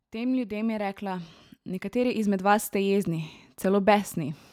Tem ljudem je rekla: "Nekateri izmed vas ste jezni, celo besni.